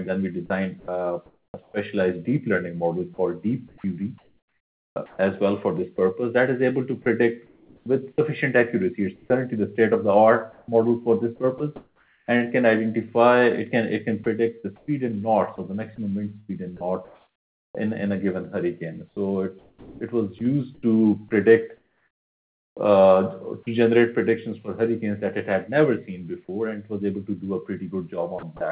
then we designed uh, a specialized deep learning model called Deep Fury uh, as well for this purpose that is able to predict with sufficient accuracy. It's currently the state of the art model for this purpose and it can identify it can it can predict the speed in knots or the maximum wind speed in knots in, in a given hurricane so it, it was used to predict uh, to generate predictions for hurricanes that it had never seen before and was able to do a pretty good job on that